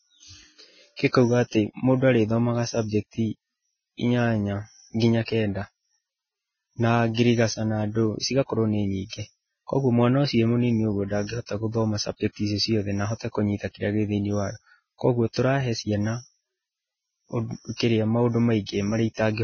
gĩkauga atĩ mũndũ arĩthomaga subject inyanya ngina kenda. Na ngĩrigaca naadũĩ, cigakorwo nĩ nyingĩ. Mwana ũcio agakorwo ndangĩhota gũthoma subject icio ciothe na ahote kũnyita kĩria gĩthĩinĩ wakĩo. Koguo tũrahe ciana maũndũ maingĩ marĩa citangĩhota